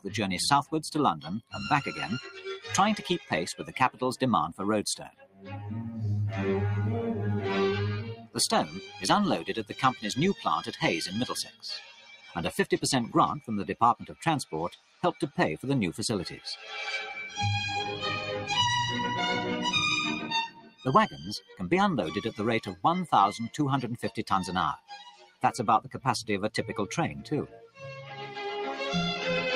the journey southwards to London and back again, trying to keep pace with the capital's demand for roadstone. The stone is unloaded at the company's new plant at Hayes in Middlesex, and a 50% grant from the Department of Transport helped to pay for the new facilities. The wagons can be unloaded at the rate of 1,250 tonnes an hour. That's about the capacity of a typical train, too.